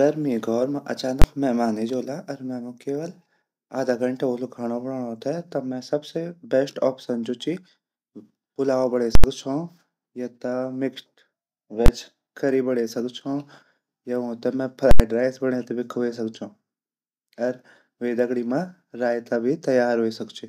अगर मेरा घोर मा अचानक मेहमान ए जोला खांडो बंडोडोअर मेमू केवल आधा घंटा वोलु ते ता मैं सबसे बेस्ट ऑप्शन जु ची पुलाओ बड़े सकदु छौ या ता मिक्स्ड वेग करी बड़े सकदु छो या उते मैं फ्राइड राइस बड़े ते भी खवे सकदु छो अर वे दगडी मा रायता भी त्यार वे सकदु ची।